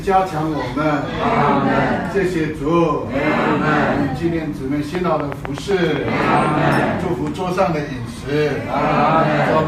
加强我们谢谢主，族，纪念姊妹辛劳的服饰，祝福桌上的饮食，同